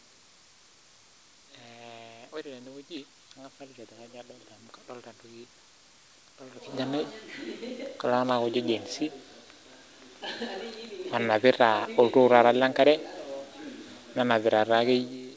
tenewueji angas aliki adolita olkijanai onapita oltoo lenkare,